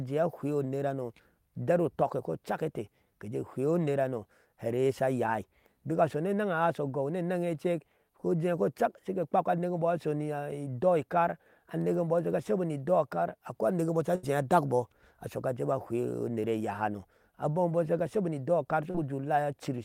inte ke hwea unerhano her eye sha yai bik ashomi enɛ a aishi ogɔw shecek shu ujee kocak shiga ekpakpa aneke eimbo sha sho ni ido eikar anekek e imboo shiga shibɔ ni ido eiker ko anehe eimbo shi ajea adakbo asho ajeebo ahwei uner eyaahano abom eimbo shiga shebɔ ni doo ekar ulai acir